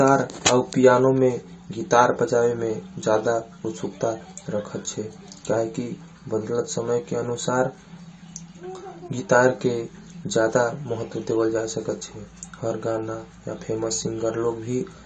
गितार और पियानों में गितार बजावे में ज़्यादा। उसकता रखते हैं क्या है कि बदलत समय के। अनुसार गितार के ज़्यादा महत्व देवल जा सकते हैं हर। गाना या फेमस सिंगर लोग भी